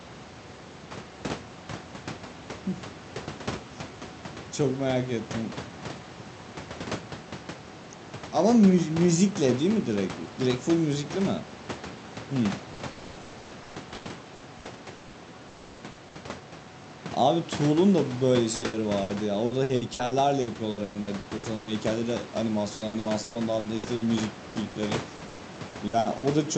Çok merak ettim. Ama müz- müzikle değil mi direkt? Direkt full müzikli mi? Hı. Abi Tool'un da böyle şeyleri vardı ya. Orada heykellerle yapıyorlar hem de bir de sanırım heykelleri animasyon animasyondan da işte müzik klipleri. Yani o da